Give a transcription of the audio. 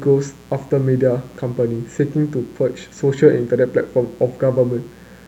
goes after media company seeking to purge social and internet platform of government